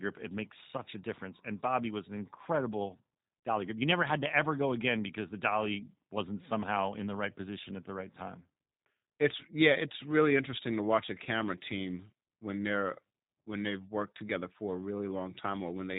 grip, it makes such a difference. And Bobby was an incredible dolly grip. You never had to ever go again because the dolly wasn't somehow in the right position at the right time. It's yeah, it's really interesting to watch a camera team when they're when they've worked together for a really long time or when they